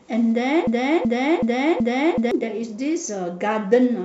and then there is this uh garden